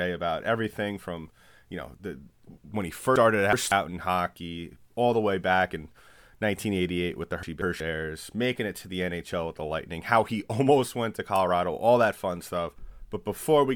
about everything from, you know, the, when he first started out in hockey all the way back in 1988 with the Hershey Bears, making it to the NHL with the Lightning, how he almost went to Colorado, all that fun stuff. But before we